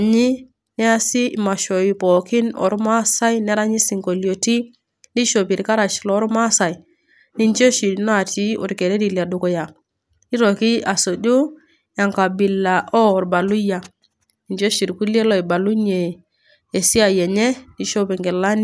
niasi imashoi pookin ormaasae neranyi isinkolioti nishopi irkarash lormasae ninche oshi natii orkereri ledukuya nitoki asuju enkabila orbaluyia ninche oshi irkulie loibalunyie esiai enye nishop inkilani